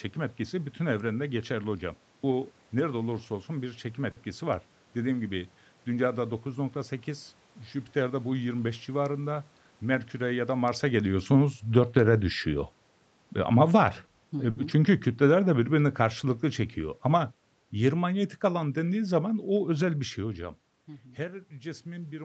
çekim etkisi bütün evrende geçerli hocam. Bu nerede olursa olsun bir çekim etkisi var. Dediğim gibi dünyada 9.8, Jüpiter'de bu 25 civarında, Merkür'e ya da Mars'a geliyorsunuz 4'lere düşüyor. E, ama var. Hı e, hı. Çünkü kütleler de birbirini karşılıklı çekiyor. Ama yer manyetik alan dendiği zaman o özel bir şey hocam. Hı hı. Her cismin bir